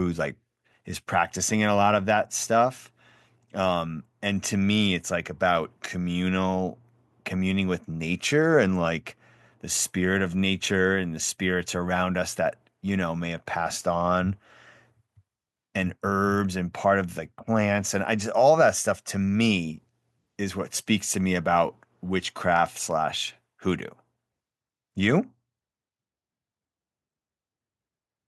who's like is practicing in a lot of that stuff. Um, and to me, it's like about communal communing with nature and like the spirit of nature and the spirits around us that, you know, may have passed on and herbs and part of like plants. And I just, all that stuff to me is what speaks to me about witchcraft slash hoodoo. You?